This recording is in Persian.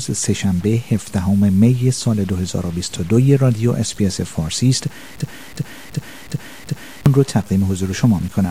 سهشنبه 17 می سال 2022 رادیو اسپیس فارسی است اون رو تقدیم حضور شما می کنم.